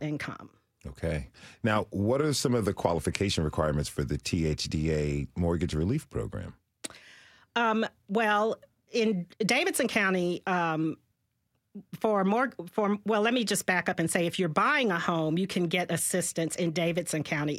income. Okay. Now, what are some of the qualification requirements for the THDA mortgage relief program? Um, well, in Davidson County, um, for more for well let me just back up and say if you're buying a home you can get assistance in davidson county